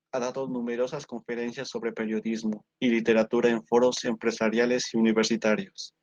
Ha dado numerosas conferencias sobre periodismo y literatura en foros empresariales y universitarios.